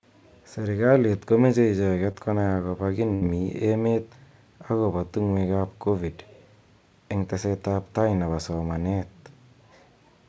Serekalit komeche icheket konai akobo ki nemi emet akobo tungwek ab covid eng teset ab tai nebo somanet